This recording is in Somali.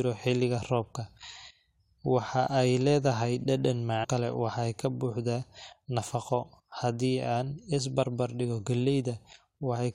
jiro xilliga roobka. waxa ay leedahay dhadhan macaan kale waxay ka buuxdaa nafaqo. Haddii aan isbarbardhigno, galleydu waxay